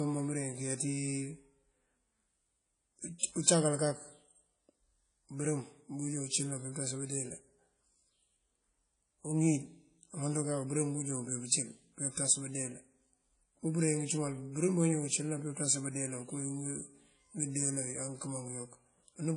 unkambe bëreŋ ţí uncankal kak bërëm dí unjoon uncëlëna kanţas bandeela. Uŋíl umënţun kak bërëm bíwun joon umpe pëncël kajá pënţas bandeela. Ngënko bëreŋ ngëncumal bërëm ngí ingan joon pëncëlëna pënţas bandeela, ngëndeela okëma angëyok. Unú